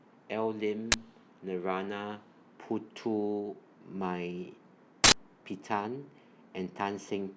Al Lim Narana Putumaippittan and Tan Seng